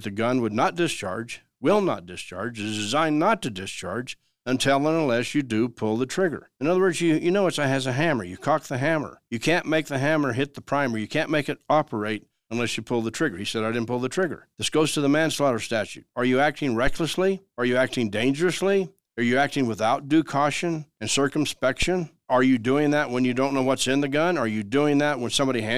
the gun would not discharge, will not discharge, is designed not to discharge until and unless you do pull the trigger. In other words, you, you know it has a hammer. You cock the hammer. You can't make the hammer hit the primer. You can't make it operate unless you pull the trigger. He said, I didn't pull the trigger. This goes to the manslaughter statute. Are you acting recklessly? Are you acting dangerously? Are you acting without due caution and circumspection? Are you doing that when you don't know what's in the gun? Are you doing that when somebody hands